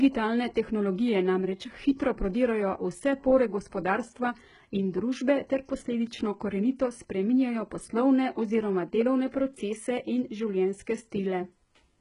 Digitalne tehnologije namreč hitro prodirajo v vse pore gospodarstva in družbe ter posledično korenito spreminjajo poslovne oziroma delovne procese in življenjske stile.